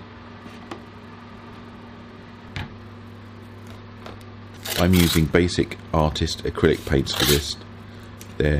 I'm using basic artist acrylic paints for this. They're